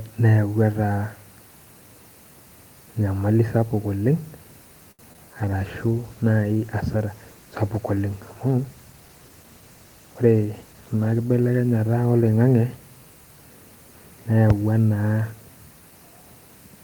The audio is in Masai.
nayaua enyamali sapuk oleng, ashu asra naaji sapuk oleng amu ore ena kibelekenyata oloingange nayaua naa